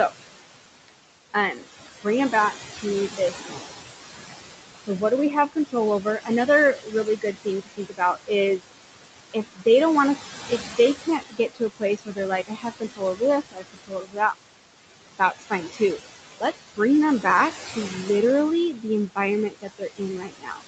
um, bring them back to this moment. So, what do we have control over? Another really good thing to think about is if they don't want to, if they can't get to a place where they're like, I have control over this, I have control over that, that's fine too. Let's bring them back to literally the environment that they're in right now.